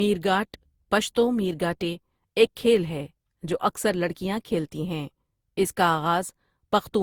میرگاٹ پشتو ميرګاټے ایک کھیل ہے جو اکثر لڑکیاں کھیلتی ہیں اس کا آغاز پختونخوا